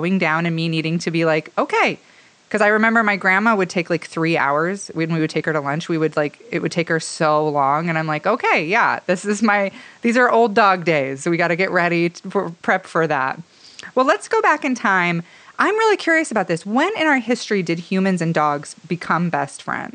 down and me needing to be like, okay, because I remember my grandma would take like three hours when we would take her to lunch. We would like it would take her so long, and I'm like, okay, yeah, this is my these are old dog days. So we got to get ready to, for, prep for that. Well, let's go back in time. I'm really curious about this. When in our history did humans and dogs become best friends?